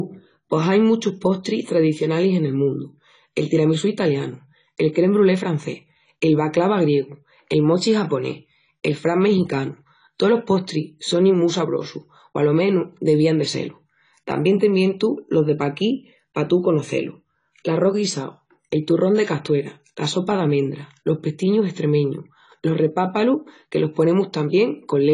Pos ain muchus postris tradicionalis en el mundu! El tiramisú italianu, el crème brûlée francés, el baklava griegu, el mochi japonés, el fran mexicanu... Tolos postris sonin mu saborosus o, alo menus, devían de se-lu! Tamién te mientu los de paquí pa tú conocé-lus. L'arrós guisau, el turrón de Castuera, la sopa d'amendra, los pestiñus estremeñus, los repápalus que los ponemus tamién con